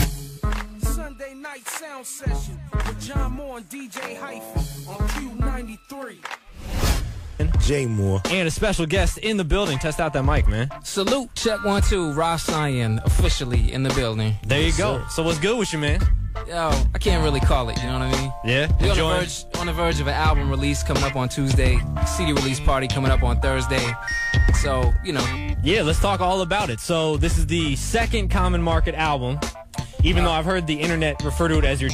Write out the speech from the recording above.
night sound session with John Moore and DJ Hyphen on Q93. Jay Moore. And a special guest in the building. Test out that mic, man. Salute, check one, two. RA Scion, officially in the building. There you go. So, what's good with you, man? Yo, I can't really call it, you know what I mean? Yeah, We're On the, verge, on the verge of an album release coming up on Tuesday, CD release party coming up on Thursday. So, you know. Yeah, let's talk all about it. So, this is the second Common Market album even though I've heard the internet refer to it as your